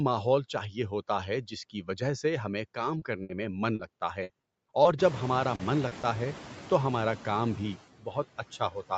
ماحول چاہیے ہوتا ہے جس کی وجہ سے ہمیں کام کرنے میں مَن لگتا ہے اور جب ہمارا مَن لگتا ہے تو ہمارا کام بھی بہت اچھا ہوتا ہے۔